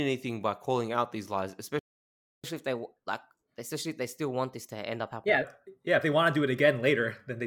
anything by calling out these lies, especially if they like, especially if they still want this to end up happening. Yeah, yeah. If they want to do it again later, then they